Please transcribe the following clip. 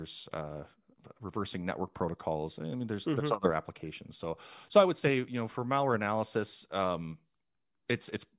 there's uh, reversing network protocols. I mean, there's mm-hmm. there's other applications. So, so I would say, you know, for malware analysis, um, it's it's